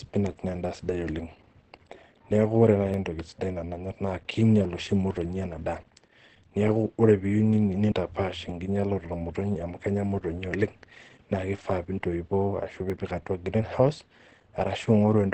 spinach nendaa sidai oleng niaku ore naai entoki nanu sidai nanyorr naa kinyial oshi imotonyi ena daa niaku ore piiyu ni nintapash enkinyialoto omotonyi amu kenya imotonyi oleng naa kifaa pintoipoo ashu piipik atua greenhouse arashu ing'oru